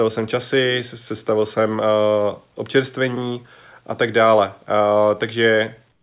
jsem časy, sestavil jsem uh, občerstvení a tak dále. Uh, takže